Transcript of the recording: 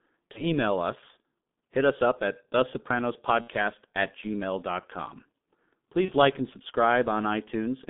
To email us, hit us up at thesopranospodcast at gmail.com. Please like and subscribe on iTunes